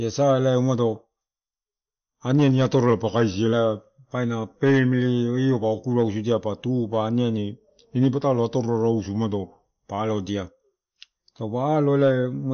iasa umado, aniani atorola pa kaisi ah kain family pa oku rausudia pa tu pa aniani ini patalo atorola rausu pa alodia. Taupa alo ela umada